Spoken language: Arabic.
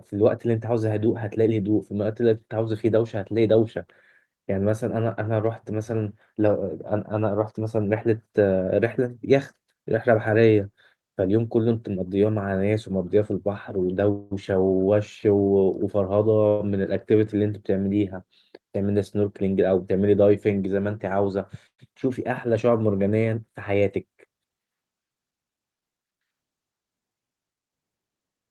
في الوقت اللي انت عاوزه هدوء هتلاقي هدوء في الوقت اللي انت عاوزه فيه دوشه هتلاقي دوشه يعني مثلا انا انا رحت مثلا لو انا انا رحت مثلا رحله آه، رحله يخت رحله بحريه فاليوم كله انت مقضياه مع ناس ومقضياه في البحر ودوشه ووش و- وفرهضه من الاكتيفيتي اللي انت بتعمليها تعملي سنوركلينج او بتعملي دايفنج زي ما انت عاوزه شوفي احلى شعاب مرجانيه في حياتك